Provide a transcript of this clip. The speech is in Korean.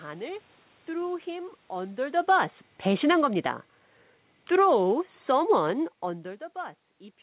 좌안을 threw him under the bus 배신한 겁니다. throw someone under the bus 이 표현은